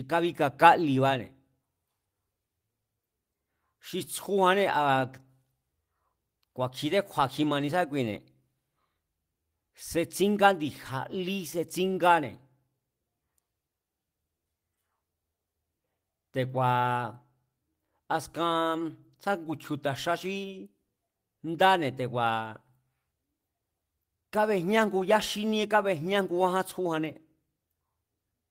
kábíkaká libáne̱, xi tsjújanné a̱ ku̱a̱kjidé kju̱a̱ kjimani ne̱esákuine̱, setsíngá ndi̱ja̱ lí setsíngáne̱, te̱ku̱a̱ askan sá ngu chju̱ta̱ xa xíí ndáne̱ te̱ku̱a̱ kábejñá ngu yá xíníé kábejñá ngu ájaán tsjújannée̱,